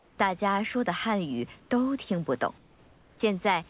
大家说的汉语都听不懂。现在